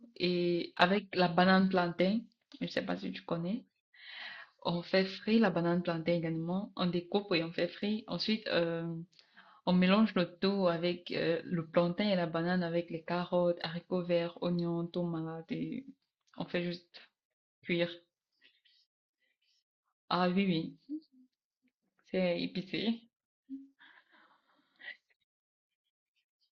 Et avec la banane plantain, je sais pas si tu connais, on fait frit la banane plantain également. On découpe et on fait frit. Ensuite, euh, on mélange le tout avec euh, le plantain et la banane avec les carottes, haricots verts, oignons, tomates et on fait juste cuire. Ah oui, oui, c'est épicé.